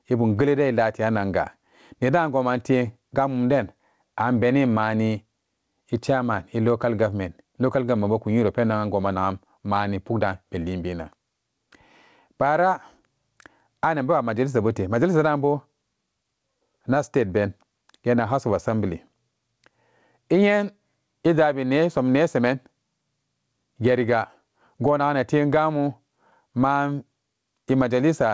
ɛ gum gyeleleden ila te ranga nedan gomaten gam mumden an benin ɛ chairman ɛ local government, local government kuyinu penan gonmanagan mani ouk dan belin binan baara anan bewa majalisa bute, majalisadanbo na state ben gen nagan house of assembly inyen ɛ zabine som ne semen geriga gonagan neten gammum man ɛ majalisa